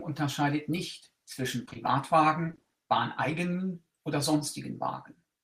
unterscheidet nicht zwischen Privatwagen, bahneigenen oder sonstigen Wagen.